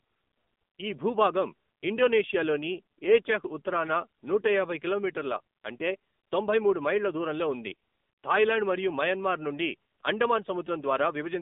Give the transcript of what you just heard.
ఈ భూభాగం ఇండోనేషియాలోని ఏచెహ్ ఉత్తరాన నూటయాభై కిలోమీటర్ల అంటే తొంభై మూడు మైళ్ళు దూరంలో ఉంది, థాయిలాండ్ మరియు మయన్మార్ నుండి అండమాన్ సముద్రం ద్వారా